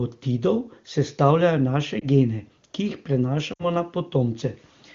nukleotidov sestavljajo naše gene, ki jih prenašamo na potomce.